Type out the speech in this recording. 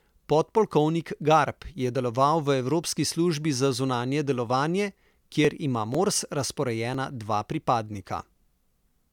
Podpolkovnik Garb je deloval v Evropski službi za zunanje delovanje, kjer ima Mors razporejena dva pripadnika.